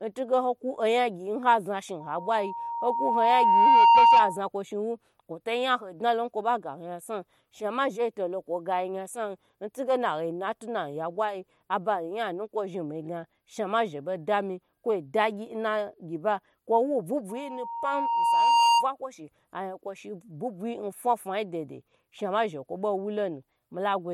n tugye ho kwugyi gye n ha zhnahi n ha byi hokwu honya gyi hai kpe she a zhna kwonyi wu kwo to nyaho dnalo n kwobe ga ho nyasnu shnuma zhe to lo kwoi gyai nyasnu n tugyena o yenu ti na yabwai abanwu n ko zhni mi dagye shnuma zhe be dami koi dagyi na gyiba kwowu byibyi pam osanu ho bwakwa shi hagyi kwoshe n byibyi n fyan fyin de de mi la